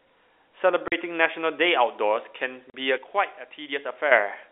celebrating National Day outdoors can be quite a tedious affair